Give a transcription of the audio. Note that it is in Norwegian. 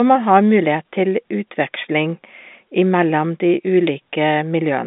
man har mulighet til utveksling imellom de ulike miljøene.